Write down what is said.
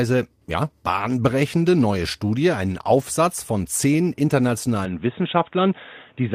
ja, bahnbrechende neue Studie, einen Aufsatz von zehn internationalen Wissenschaftlern, die sagen,